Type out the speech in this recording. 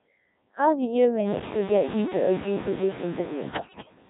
how did you manage to get him to agree to this interview